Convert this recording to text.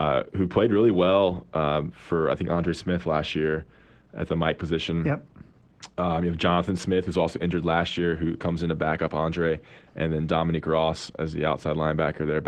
uh, who played really well uh, for I think Andre Smith last year at the Mike position. Yep. Um, you have Jonathan Smith, who's also injured last year, who comes in to back up Andre, and then Dominique Ross as the outside linebacker there,